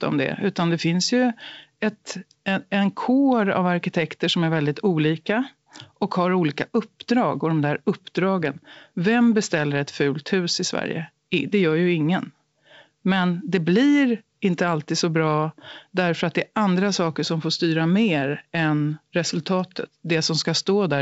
om det. Utan det finns ju ett, en, en kår av arkitekter som är väldigt olika och har olika uppdrag och de där uppdragen. Vem beställer ett fult hus i Sverige? Det gör ju ingen. Men det blir inte alltid så bra därför att det är andra saker som får styra mer än resultatet. Det som ska stå där